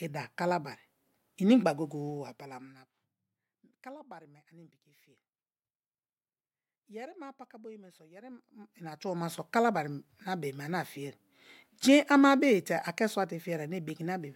ida kalabari, inimgba gog-ee abalqmina apu kalabari me ane ipiki fiyei. Yeri ma pakaboye me so yeri ina tubo ma kalabari ane a fiyei. Jein ama bii te ake swate fiye-go ame bikina bibi